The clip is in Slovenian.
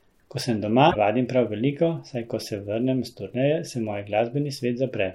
Ko sem doma, vadim prav veliko, saj ko se vrnem s turneje, se moj glasbeni svet zapre.